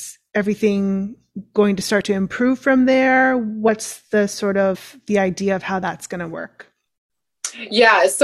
everything going to start to improve from there? What's the sort of the idea of how that's going to work? Yeah,